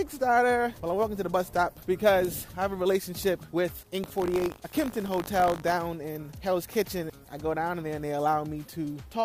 Kickstarter. Well, I'm walking to the bus stop because I have a relationship with Ink 48, a Kimpton hotel down in Hell's Kitchen. I go down there and they allow me to talk